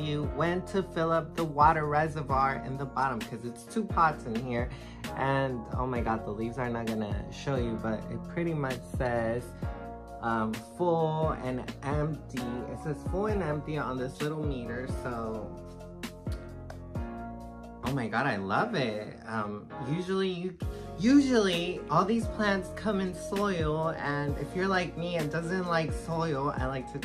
you when to fill up the water reservoir in the bottom because it's two pots in here. And oh my God, the leaves are not gonna show you, but it pretty much says um, full and empty. It says full and empty on this little meter, so oh my god i love it um, usually you Usually, all these plants come in soil, and if you're like me and doesn't like soil, I like to